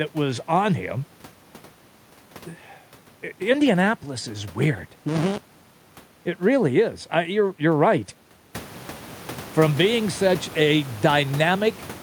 that was on him. Indianapolis is weird. Mm-hmm. It really is. I, you're you're right. From being such a dynamic